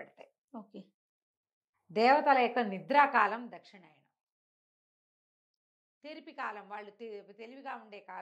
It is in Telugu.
చెప్పబడతాయి ఓకే దేవతల యొక్క నిద్రాకాలం దక్షిణాయనం తెరిపి కాలం వాళ్ళు తెలివిగా ఉండే